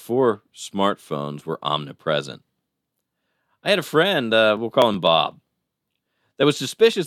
before smartphones were omnipresent. I had a friend, uh, we'll call him Bob, that was suspicious